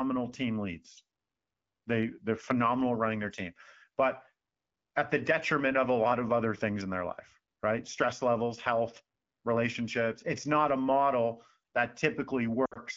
team leads. They they're phenomenal running their team, but at the detriment of a lot of other things in their life, right? Stress levels, health, relationships. It's not a model that typically works